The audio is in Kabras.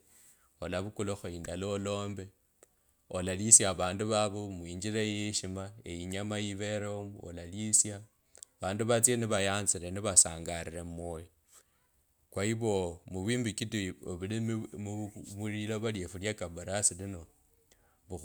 olavukulakho indala olombe, olalisya avandu vavo muinjira ya eshima inyama yiveleo vandu vatsiye nivayanzile nivasangarire mwoyo kwa hivyo muvwimbikiti vulimii mu elilova lwefu lya kabarasi lilo